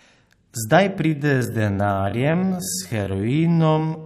Zdaj pride z denarjem, s heroinom,